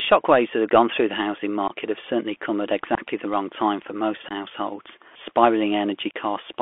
shockwaves that have gone through the housing market have certainly come at exactly the wrong time for most households. Spiralling energy costs,